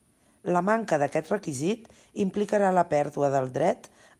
La manca d'aquest requisit implicarà la pèrdua del dret